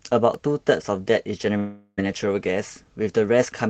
about two thirds of that is generated natural gas with the rest coming